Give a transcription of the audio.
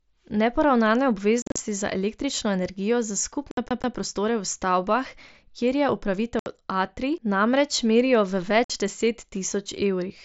Neporavnane obveznosti za električno energijo za skupne prostore v stavbah, kjer je upravitelj Atrij, namreč merijo v več deset tisoč evrih.